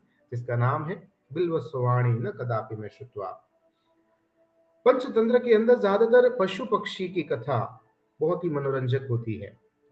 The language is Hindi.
जिसका नाम है सुवाणी न कदापि में श्रुतवा पंचतंत्र के अंदर ज़्यादातर पशु पक्षी की कथा बहुत ही मनोरंजक होती है